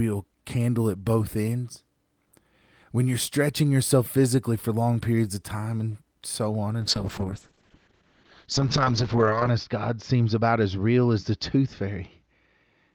candle at both ends when you're stretching yourself physically for long periods of time and so on and so forth. Sometimes, if we're honest, God seems about as real as the tooth fairy.